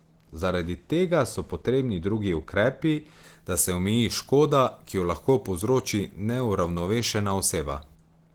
Zaradi tega so potrebni drugi ukrepi, da se omeji škoda, ki jo lahko povzroči neuravnovešena oseba.